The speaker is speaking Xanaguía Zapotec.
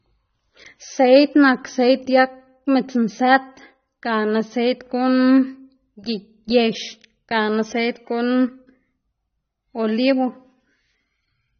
seit nak seit yag midz nsët gana seit guꞌn yex gana seit guꞌn olivo.